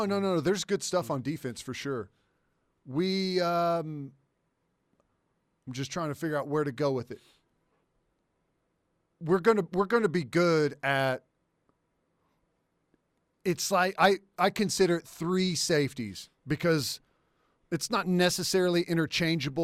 no, no, no. There's good stuff on defense for sure. We um I'm just trying to figure out where to go with it. We're gonna we're gonna be good at. It's like I I consider three safeties because it's not necessarily interchangeable,